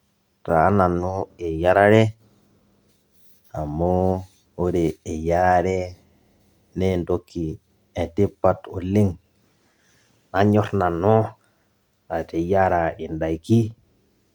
taananu eyiarare amu ore eyiarare neentoki etipat oleng nanyor nanu ateyiara ndakini